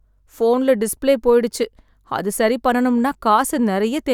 போன்ல டிஸ்ப்ளே போயிடுச்சு அது சரி பண்ணனும்னா காசு நிறைய